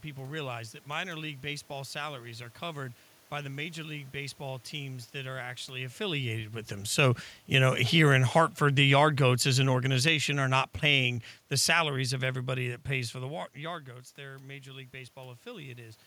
people realize that minor league baseball salaries are covered by the Major League Baseball teams that are actually affiliated with them. So, you know, here in Hartford, the Yard Goats as an organization are not paying the salaries of everybody that pays for the Yard Goats. Their Major League Baseball affiliate is.